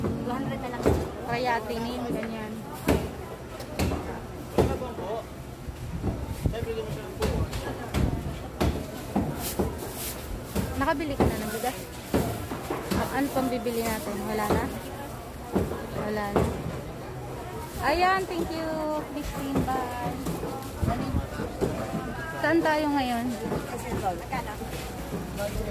200 na lang. Kaya Creatinine, ganyan. Nakabili ka na ng bigas? Oh, ano pang bibili natin? Wala na? Wala na. Ayan, thank you. Please stand by. Saan tayo ngayon?